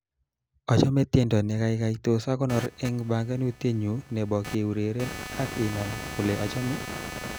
Achame tiendo ni kaikai tos akonor eng banganutietnyu nebo keureren ak inan kole achame